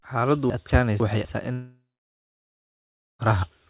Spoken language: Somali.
Xaaladdu waxay adkeynaysaa faraha.